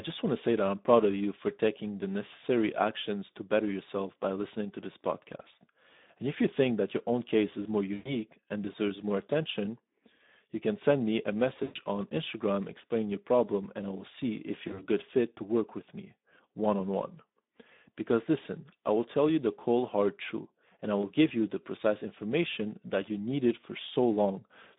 just want to say that I'm proud of you for taking the necessary actions to better yourself by listening to this podcast. And if you think that your own case is more unique and deserves more attention, you can send me a message on Instagram explaining your problem and I will see if you're good fit to work with me one on one. Because listen, I will tell you the cold hard truth and I will give you the precise information that you needed for so long